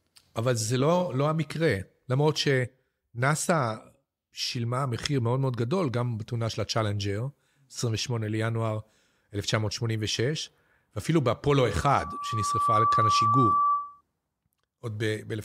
אבל זה לא, לא המקרה, למרות שנאסא שילמה מחיר מאוד מאוד גדול, גם בתאונה של הצ'אלנג'ר, 28 לינואר 1986, ואפילו באפולו 1, שנשרפה על כאן השיגור, עוד